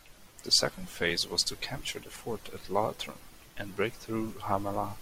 The second phase was to capture the fort at Latrun and break through Ramallah.